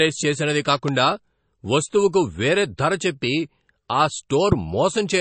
చేసినది కాకుండా వస్తువుకు వేరే ధర చెప్పి ఆ స్టోర్ మోసం